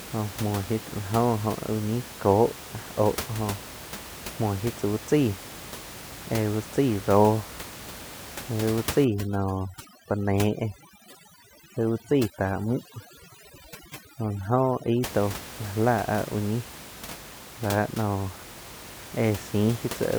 jo muo shiu tsá la joh óh úh ñi cóh oh jóh muoh shiu tzá úh chai éh úh chai róh uh chai noh pa néh éh aig úh chaig táh mü jo la oh aig tóh lá já láh áh úh ñih la nóh éh siih shiu tzá